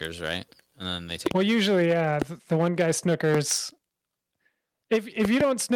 right? And then they take. Well, usually, yeah, the, the one guy snookers. If if you don't